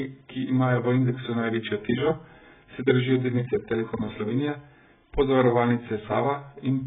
ki imajo v indeksu največjo težo, se dražijo delnice Telekoma Slovenije, Pozavarovalnice Sava in